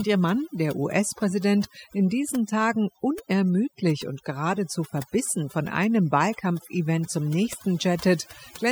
ihr Mann, der US-Präsident, in diesen Tagen unermüdlich und geradezu verbissen von einem Wahlkampfevent zum nächsten jettet,